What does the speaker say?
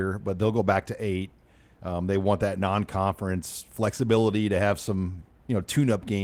but they'll go back to eight. Um, they want that non conference flexibility to have some, you know, tune up